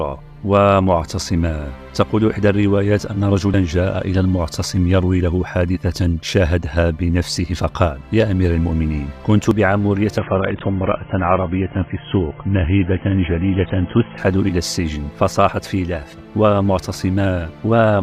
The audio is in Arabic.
ومعتصما تقول إحدى الروايات أن رجلا جاء إلى المعتصم يروي له حادثة شاهدها بنفسه فقال يا أمير المؤمنين كنت بعمورية فرأيت امرأة عربية في السوق مهيبة جليلة تسحل إلى السجن فصاحت في لهفة ومعتصما